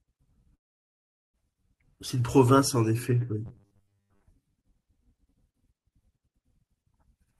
C'est une province, en effet. oui.